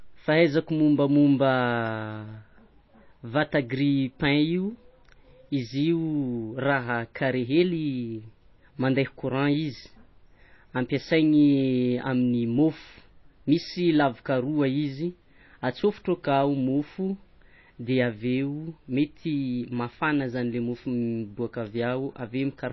Fahaizako mombamomba vata grille-pain io, izy io raha carré hely mandeha courant izy ampiasaina amin'ny mofo misy lavaka roa izy atsofotro akao mofo, de aveo mety mafana zany le mofo mibôka avy ao, aveo